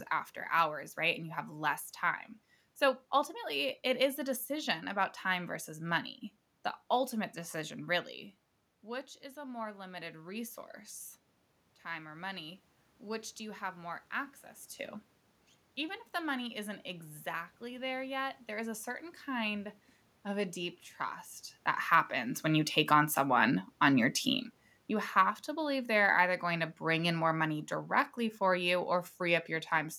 after hours, right? And you have less time. So ultimately, it is a decision about time versus money, the ultimate decision, really. Which is a more limited resource, time or money? Which do you have more access to? Even if the money isn't exactly there yet, there is a certain kind of a deep trust that happens when you take on someone on your team. You have to believe they're either going to bring in more money directly for you or free up your time